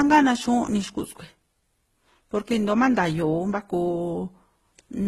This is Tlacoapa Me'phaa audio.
Nájngáá naxúwúnꞌ eꞌni xkúꞌ skui̱. Porke i̱ndóó má nda̱yo̱o̱ ú mbákuuu